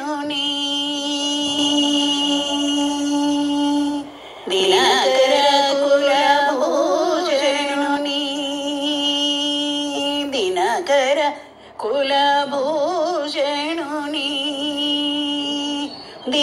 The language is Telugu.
దినకర కులభూషణుని దినకర కులభూషణుని